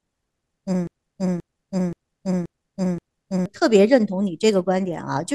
嗯特别认同你这个观点啊，就